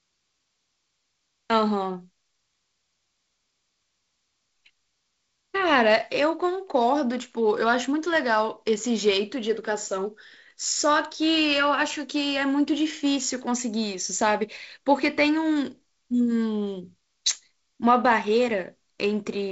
Aham. Cara, eu concordo, tipo, eu acho muito legal esse jeito de educação, só que eu acho que é muito difícil conseguir isso, sabe? Porque tem um, um- uma barreira entre